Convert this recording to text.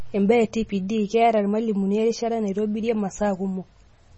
Imbaa e TPD: keeta irmalimuni erishata naitobirie masaa kumok.